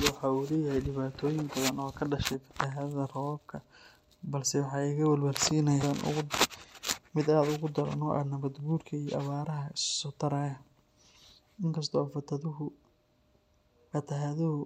waxa uu leeyahay dhibaatooyin badan oo ka dhashay fatahaadaha roobabka, balse waxa iga walwalsiinaya mid aad uga daran oo ah nabaad guurka iyo abaaraha isa soo taraya. In kasta oo fatahaaduhu